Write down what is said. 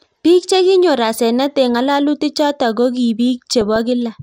Piik chekinyoor asenet eng ng'alalutik chotok ko kii piik chepo kilaa